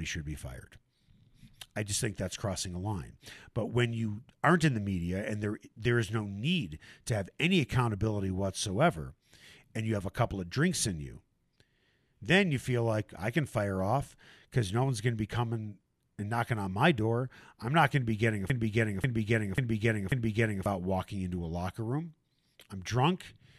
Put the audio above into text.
should be fired. I just think that's crossing a line. But when you aren't in the media and there there is no need to have any accountability whatsoever, and you have a couple of drinks in you, then you feel like I can fire off because no one's going to be coming and knocking on my door. I'm not going to be getting a about walking into a locker room. I'm drunk